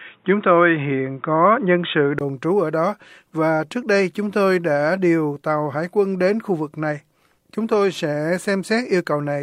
Chúng tôi hiện có nhân sự đồn trú ở đó và trước đây chúng tôi đã điều tàu hải quân đến khu vực này. Chúng tôi sẽ xem xét yêu cầu này